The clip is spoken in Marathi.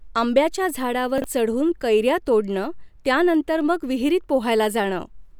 आंब्याच्या झाडावर चढून कैऱ्या तोडणं त्यानंतर मग विहिरीत पोहायला जाणं